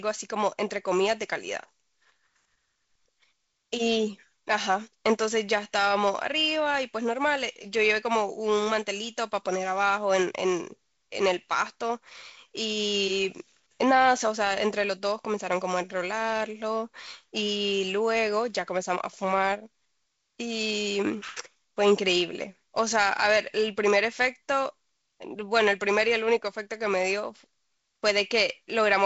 así como entre comillas de calidad. Y, ajá, entonces ya estábamos arriba y pues normal, eh, yo llevé como un mantelito para poner abajo en, en, en el pasto y nada, o sea, o sea, entre los dos comenzaron como a enrolarlo y luego ya comenzamos a fumar y fue increíble. O sea, a ver, el primer efecto, bueno, el primer y el único efecto que me dio fue de que logramos